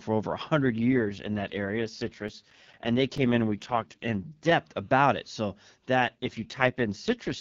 for over 100 years in that area, citrus. And they came in and we talked in depth about it. So that if you type in citrus